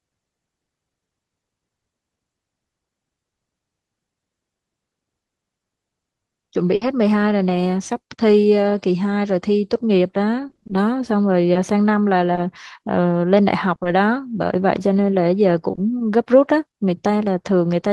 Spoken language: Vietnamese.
chuẩn bị hết 12 rồi nè sắp thi ờ, kỳ 2 rồi thi tốt nghiệp đó đó xong rồi ờ, sang năm là là ờ, lên đại học rồi đó bởi vậy cho nên là giờ cũng gấp rút á người ta là thường người ta